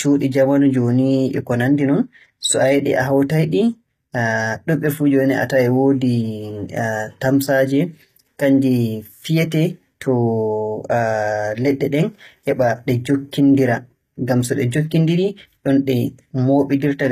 cuuɗi jamanu jooni, e ko nanndi non. So a yiɗi a hawtay-ɗi. Ɗuuɗɓe fuu jooni a taway woodi tamsaaje, kannje piyetee, to leɗɗe ɗen heɓa njokkindira. Ngam so ɗe njokkindirii ɗon ɗe mooɓindirta